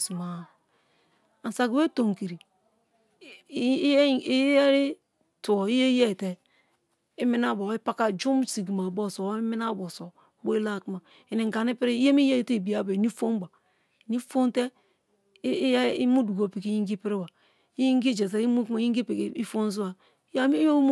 okosima-a anisaki be tomikiri iyeri tubo iye-yai te iminabo or ipakabo, jein sigimabo so̠ or iminabo so̠ bo̠ ilakuma i ingani ipiri iyeme yeye ke ibiya bese i ifomba i ifomte i mu dugo ingi piriba, ingi jasaki i̠ mu kuma ingi piki ifom sawa. Ya me̠-e̠ i